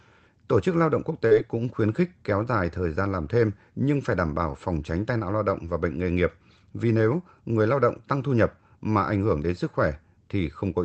Tổ chức Lao động Quốc tế cũng khuyến khích kéo dài thời gian làm thêm nhưng phải đảm bảo phòng tránh tai nạn lao động và bệnh nghề nghiệp, vì nếu người lao động tăng thu nhập mà ảnh hưởng đến sức khỏe thì không có